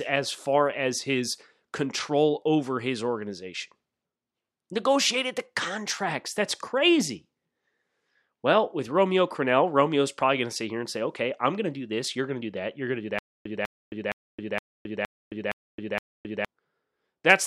as far as his control over his organization. Negotiated the contracts. That's crazy. Well, with Romeo Crennel, Romeo's probably going to sit here and say, okay, I'm going to do this, you're going to do that, you're going to do that, That's